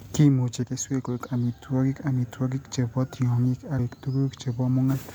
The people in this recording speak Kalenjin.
Kimuuchi keswek koek amitwogik, amitwogik che po tyong'ik, ak koek tuguuk che po mung'aaret.